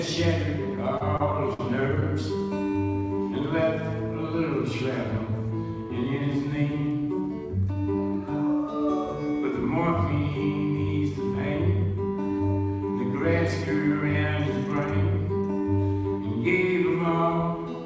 shattered all his nerves and left a little shrapnel in his knee. rescuer and his brain and gave him all